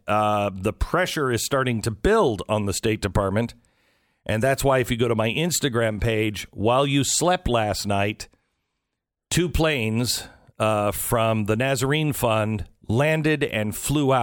uh, the pressure is starting to build on the State Department. And that's why, if you go to my Instagram page, while you slept last night, two planes uh, from the Nazarene Fund landed and flew